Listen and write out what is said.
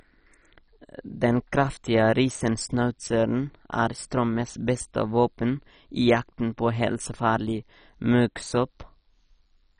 Den kraftige riesenschnauzeren er Strømmes beste våpen i jakten på helsefarlig muggsopp.